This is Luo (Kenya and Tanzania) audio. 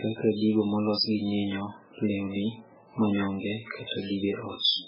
kaka gigo molos gi nyinyo, lewni ,manyonge kata gige ot.